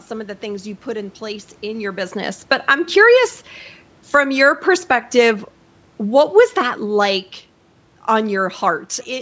some of the things you put in place in your business, but I'm curious from your perspective, what was that like on your heart, in,